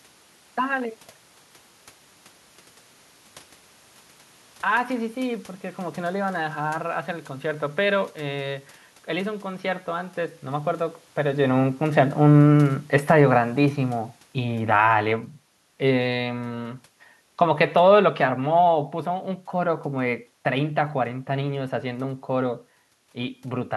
Dale, Ah, sí, sí, sí, porque como que no le iban a dejar hacer el concierto, pero eh, él hizo un concierto antes, no me acuerdo, pero llenó un concierto, un estadio grandísimo y dale, em, como que todo lo que armó, puso un coro como de 30 40 niños haciendo un coro y brutal,